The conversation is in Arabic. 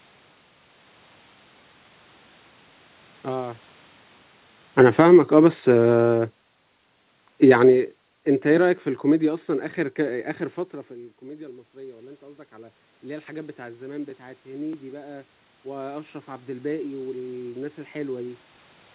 اه انا فاهمك اه بس آه يعني انت ايه رايك في الكوميديا اصلا اخر ك... اخر فتره في الكوميديا المصريه ولا انت قصدك على اللي هي الحاجات بتاع زمان بتاعت هنيدي بقى واشرف عبد الباقي والناس الحلوه دي